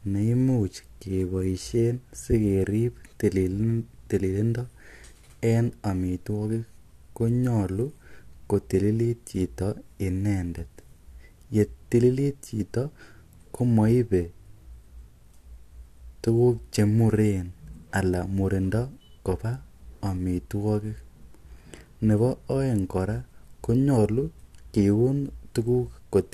neimuch keboishen sikerib tililindo en omitwokik konyolu kotililit chito inendet, yetililit chito komoibe tukuk chemuren alaa murindo kobaa amitwokik, nebo oeng kora konyolu kiun tukuk